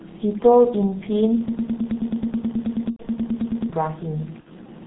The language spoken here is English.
Sitoh Yih Pin Ibrahim